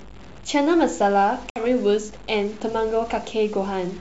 Chana Masala Currywurst and Tamago Kake Gohan